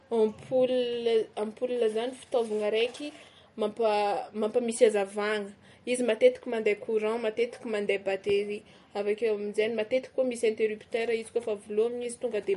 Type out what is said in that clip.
Ampola ampola zany fitaovana araiky mampa- mampahamisy hazavagna, izy matetika mandeha courant, matetika mandeha batery avy akeo amin-jainy matetika koa misy interrupteur izy kaofa velomina izy tonga de